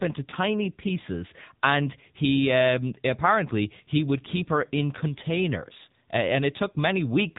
into tiny pieces, and he um, apparently he would keep her in containers. Uh, and it took many weeks